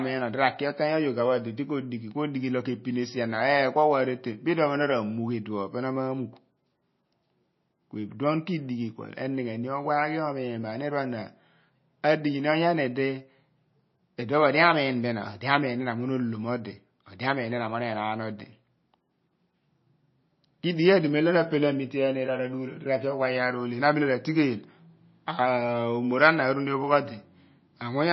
amiin odi raki oteeny oyuga pho odi di ko dighi ku odighi ilo ka pin esi ana eephoghu areten po iduon pho na ra mugh iduo pho pe na ma mugh ku iduan ku idighi ku emigheni owa ghi omiin mo aniir pho ana adighi ni onyani di iduo pho odi amiin bo ina odi amiin ina mo nanolomodi odi amiin ina mo na enaan odi ki dighi edi mem lo na apel amiteaani iraer adughul otu ra ki owa yaar ole na bile ra tigheel aah umor ana am ni ophogh odi anwuny